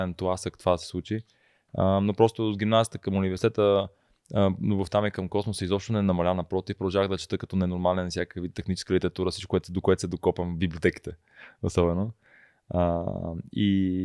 тласък, това се случи. но просто от гимназията към университета любовта ми е към космоса изобщо не е намаля, напротив, продължах да чета като ненормален всякакви техническа литература, всичко, което, до което се докопам в библиотеките, особено. А, и